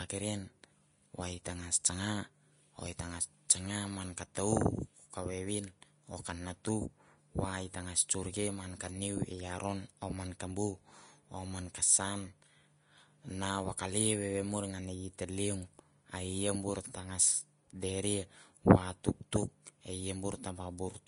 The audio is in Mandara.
lakiran va i tangas tsanga o itangas tsanga man ka ta- u ka vevin o ka natu va itangas tsorke man ka niu i aron o man ka bu o man ka sa an, na vakalaia vevemuir ngan e i ta leong, a e ia bur tangas deria va tuktuk e ia bur ta ba bur